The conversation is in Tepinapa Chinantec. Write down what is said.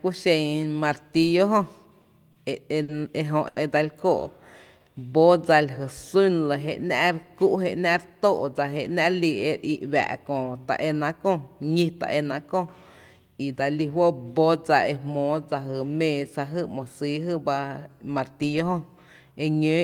kú xen martíllo jö, e e ejö e dsel kóó’ bó dsa lajy sún lɇ jé ‘nⱥ’ re kú’ jé ‘nⱥ’ re tóó’ dsa jé nⱥ’ re í e re í uⱥⱥ’ köö ta é náá’ köö ñí ta é náá’ köö i dsa lí fó’ bó dsa e jmóó dsa la jy méésa jý ‘mo sýý jy ba martíllo jö e ñoo